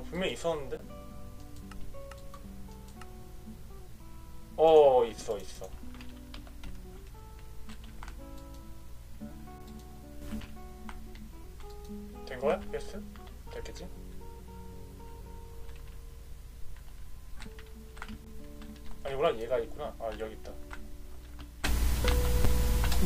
분명히 있었는데? 어 있어 있어 된 거야? 예스? 됐겠지? 아니구나 얘가 있구나 아 여기 있다